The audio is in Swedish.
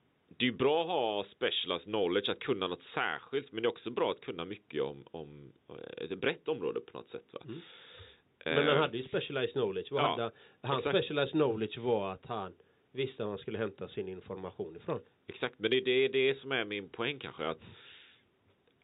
det är bra att ha specialist knowledge, att kunna något särskilt. Men det är också bra att kunna mycket om, om eh, ett brett område på något sätt. Va? Mm. Eh, men han hade ju specialized knowledge. Vad ja, hade, hans exakt. specialized knowledge var att han visste var han skulle hämta sin information ifrån. Exakt, men det är det, det som är min poäng kanske. att